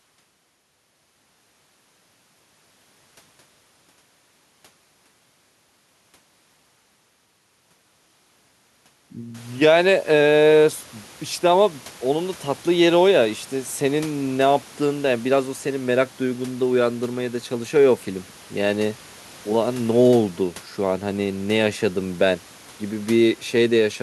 Yani eee, işte ama onun da tatlı yeri o ya işte senin ne yaptığında yani biraz o senin merak duygunu da uyandırmaya da çalışıyor ya o film. Yani ulan ne oldu şu an hani ne yaşadım ben gibi bir şey de